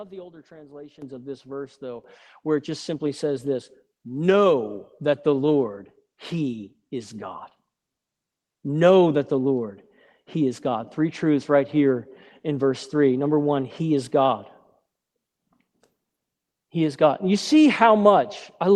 the older translations of this verse, though, where it just simply says this Know that the Lord, He is God. Know that the Lord, He is God. Three truths right here in verse 3. Number one, He is God. He is God. you see how much, I